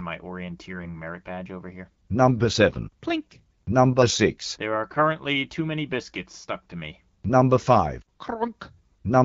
my orienteering merit badge over here. Number 7. Plink. Number 6. There are currently too many biscuits stuck to me. Number 5. Crunk. Number